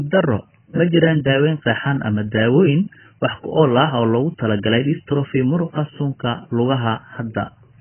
darro, ma jiraan daawayn qeexan ama dawooyin wax ku ool ah oo loogu talagalay dystrophy muruqa suunka lugaha (LGMDs) hadda.